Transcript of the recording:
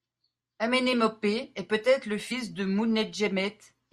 Aménémopé est peut-être le fils de Moutnedjemet